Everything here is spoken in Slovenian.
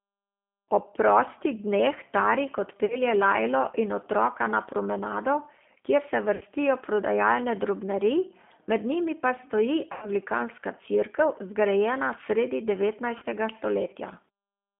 Ob prostih dneh Tarik odpelje Lajlo in otroka na Promenado, kjer se vrstijo prodajalne drobnarij, med njimi pa stoji anglikanska cerkev, zgrajena sredi devetnajstega stoletja.